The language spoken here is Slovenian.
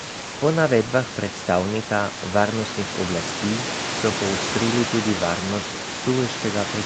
Po navedbah predstavnika varnostnih oblasti so poostrili tudi varnost Sueškega